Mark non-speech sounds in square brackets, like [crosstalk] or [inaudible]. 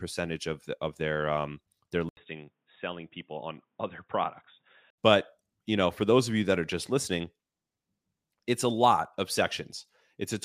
percentage of the, of their um, their listing selling people on [laughs] other products. But you know, for those of you that are just listening, it's a lot of sections. It's a